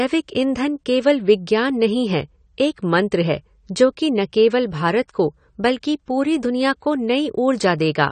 जैविक ईंधन केवल विज्ञान नहीं है, एक मंत्र है जो कि न केवल भारत को बल्कि पूरी दुनिया को नई ऊर्जा देगा।